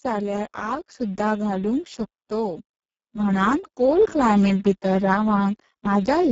जाल्यार आग सुद्धा घालुंक शकतो म्हुनान कोल्ड क्लायमेट भितर रावंक माझ्या